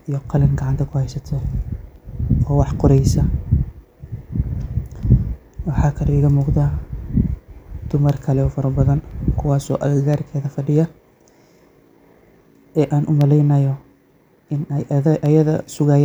iyo qalin gacanta ku haysata oo wax qoreysa ,waxa kale oo iiga muuqda dumar kale oo fara badan kuwaas oo agagaarka ka fadhiyo ee aan u maleynayo in ay ayada sugayaan